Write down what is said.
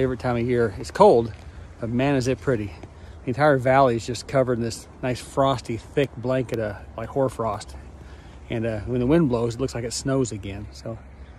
favorite time of year. It's cold, but man, is it pretty. The entire valley is just covered in this nice frosty, thick blanket of like hoarfrost. And uh, when the wind blows, it looks like it snows again. So,